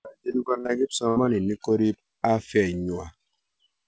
nyolchin kunai kipsomsoninik korip afyait ngwany